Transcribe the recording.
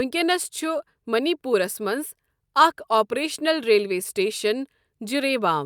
وونٛکینَس چھُ منی پوٗرس منٛز اکھ آپریشنل ریلوے سٹیشن جِریبام۔